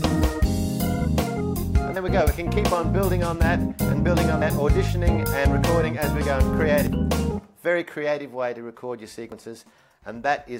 can keep on building on that and building on that, auditioning and recording as we're going creative. Very creative way to record your sequences and that is